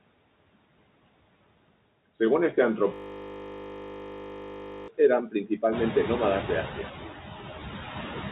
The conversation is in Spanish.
Según este antropólogo eran principalmente nómadas de Asia.